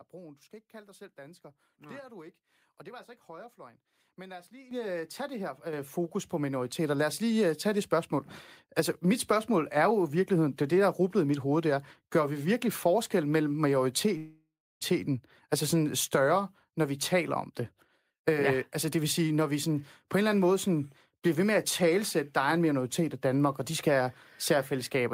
uh, brun, du skal ikke kalde dig selv dansker. Nej. Det er du ikke. Og det var altså ikke højrefløjen. Men lad os lige uh, tage det her uh, fokus på minoriteter. Lad os lige uh, tage det spørgsmål. Altså, mit spørgsmål er jo i virkeligheden, det er det, der rublet i mit hoved, det er, gør vi virkelig forskel mellem majoriteten minoriteten? Altså sådan større, når vi taler om det. Øh, Altså det vil sige, når vi sådan, på en eller anden måde sådan, bliver ved med at talesætte, der er en minoritet af Danmark, og de skal have særfællesskaber,